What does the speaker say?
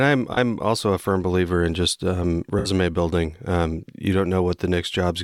I'm I'm also a firm believer in just um, resume building. Um, you don't know what the next job's